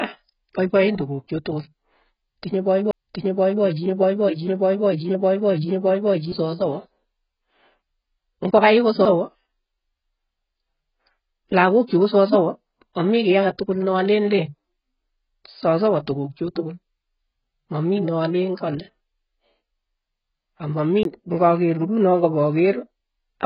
paipaen tukuk chu tukul, tinyei paipayet, sosowo, ng'okaik ko sosowolakok chuk ko sosowo, mamii kiy ake tukul ne aleen leen, sosowo tukuk chuk tukul, mamii naleen kale, amamii ng'akeer ng'uno kapakeer,